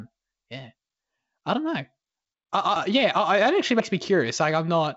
yeah, I don't know. I, I, yeah, I, that actually makes me curious. Like, I'm not